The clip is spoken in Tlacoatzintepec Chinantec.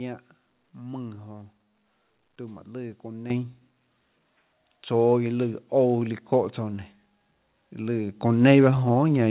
neinâ tsoå iå lùã ouã iã lùã çóhã tsouã nénå lùã çounã neinâ bahâ jonã ñanã